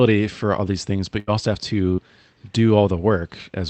for all these things, but you also have to do all the work as